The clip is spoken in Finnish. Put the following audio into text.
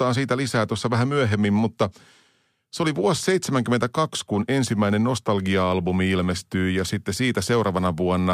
siitä lisää tuossa vähän myöhemmin, mutta se oli vuosi 72, kun ensimmäinen nostalgia-albumi ilmestyi ja sitten siitä seuraavana vuonna